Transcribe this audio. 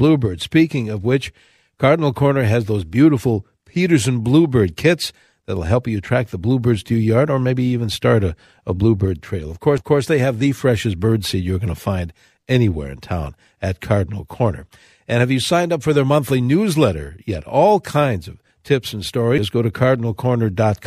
bluebirds. Speaking of which, Cardinal Corner has those beautiful Peterson bluebird kits that'll help you attract the bluebirds to your yard or maybe even start a, a bluebird trail. Of course, they have the freshest bird seed you're going to find anywhere in town at Cardinal Corner. And have you signed up for their monthly newsletter yet? All kinds of tips, and stories, just go to cardinalcorner.com